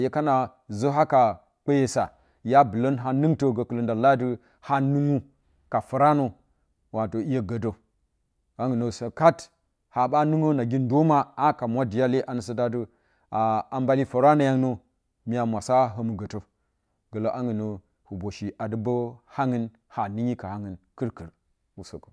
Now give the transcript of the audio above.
hyekana zə ha ka kpeyəsa ya bɨlən hantugtə gəkɨlə nda leyatɨ ha nungy ka fora nə wato hye gədə avengu nə sə kat ha ɓa nunguə nagi dəma aka mwa diyale anə satatɨ aa mbali foranə yangnə mya murasə hə mogəta gələaungnə hubashi adɨ mbo haungu ha ningyi ka aungu kɨr kɨr usəkə.